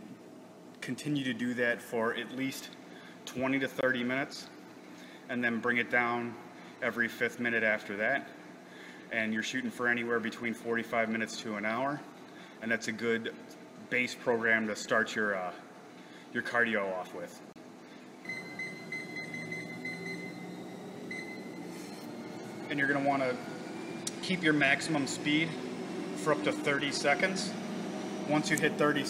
continue to do that for at least 20 to 30 minutes and then bring it down every fifth minute after that. And you're shooting for anywhere between 45 minutes to an hour. And that's a good base program to start your, uh, your cardio off with. And you're gonna wanna keep your maximum speed for up to 30 seconds. Once you hit 30